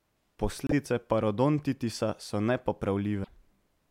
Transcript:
Posledice parodontitisa so nepopravljive.